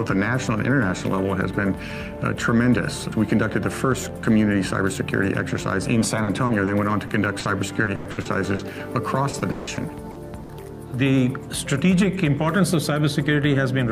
both the national and international level has been uh, tremendous. We conducted the first community cybersecurity exercise in San Antonio, then went on to conduct cybersecurity exercises across the nation. The strategic importance of cybersecurity has been